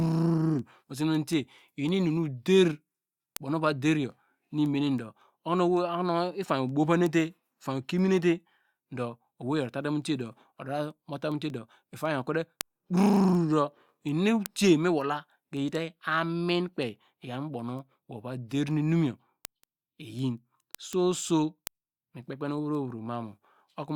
mru iyinu inum nu oder ubonu ovä der yor nu imense dor iyainy yor obu wany nete du owei yor utate mutei du ifainy okwete kruuu du inu otie mi wola iyite amin kpei iyaw nu ubow nu woyor uve de inum yor iyin soso mi kpe kpe owevro okomu